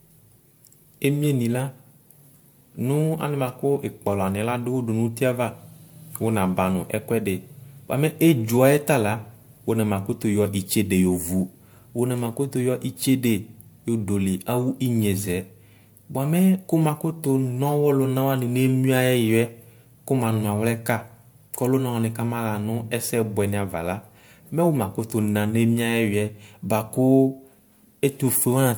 Emieni la nʋ anɛ bʋakʋ ikpɔla niɛ ladʋwʋ dʋnʋ ʋtiava wʋ naba nʋ ɛkʋɛdi buamɛ edzʋa yɛ tala wʋnama kʋtʋ yɔ itsede yovʋ wʋnama kʋtʋ yɔ itsede yodole awʋ inyezɛ bʋamɛ kʋmakʋtʋ na awʋ ɛlʋma wanʋ nʋ emie ayɛyuɛ kʋmamʋ awliɛka ka ɔlʋna wani kamaxa nʋ ɛsɛbʋɛ ni avala mɛ womakʋtʋ nanʋ emie ayɛyuɛ boakʋ ɛtufue alʋ wani